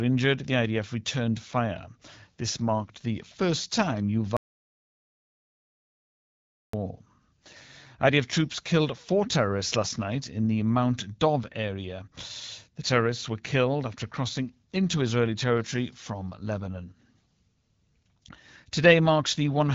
injured. The IDF returned fire. This marked the first time Yuval war. IDF troops killed four terrorists last night in the Mount Dov area. The terrorists were killed after crossing into Israeli territory from Lebanon. Today marks the